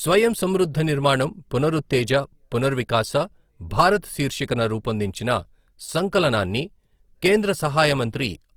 స్వయం సమృద్ధ నిర్మాణం, పునరుత్తేజ, పునర్వికాస భారత్ శీర్షికన రూపొందించిన సంకలనాన్ని కేంద్ర సహాయ మంత్రి